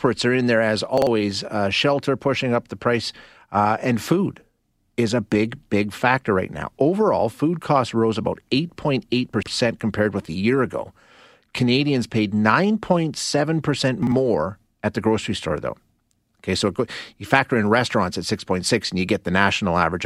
are in there as always uh, shelter pushing up the price uh, and food. Is a big, big factor right now. Overall, food costs rose about 8.8% compared with a year ago. Canadians paid 9.7% more at the grocery store, though. Okay, so you factor in restaurants at 6.6 and you get the national average